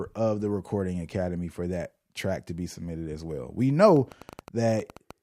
of the Recording Academy for that track to be submitted as well. We know that